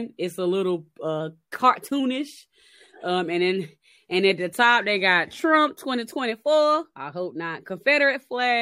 is a little uh cartoonish. Um, and then and at the top they got Trump 2024. I hope not. Confederate flag,